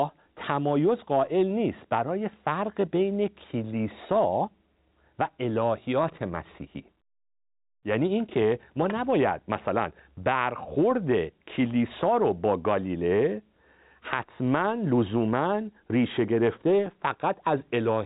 تمایز قائل نیست برای فرق بین کلیسا و الهیات مسیحی یعنی اینکه ما نباید مثلا برخورد کلیسا رو با گالیله حتما لزوما ریشه گرفته فقط از